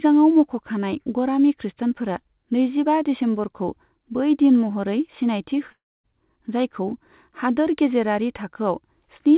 सिगाङाव मख'खानाय गरामि खृष्टानफोरा नैजिबा दिसेम्बरखौ बै दिन महरै सिनायथि जायखौ हादोर गेजेरारि थाखोआव स्नि